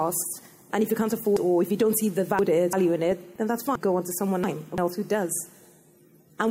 cost. And if you can't afford it or if you don't see the value in it, then that's fine. Or go on to someone else who does. And